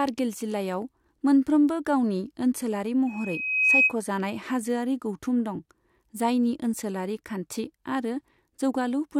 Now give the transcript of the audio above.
कारगिल जिल्लायाव मोनफ्रोमबो गावनि ओनसोलारि महरै सायख'जानाय हाजोआरि गौथुम दं, जायनि ओनसोलारि खान्थि आरो जौगालु